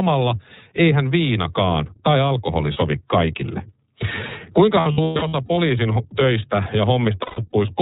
samalla eihän viinakaan tai alkoholi sovi kaikille. Kuinkahan suuri osa poliisin töistä ja hommista loppuisi